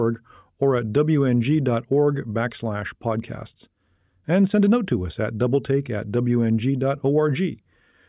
or at wng.org backslash podcasts. And send a note to us at doubletake at wng.org.